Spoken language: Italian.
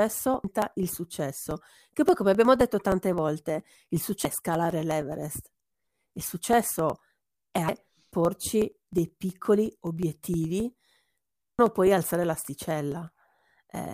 successo alimenta il successo, che poi come abbiamo detto tante volte, il successo è scalare l'Everest, il successo è anche porci dei piccoli obiettivi mano poi alzare l'asticella.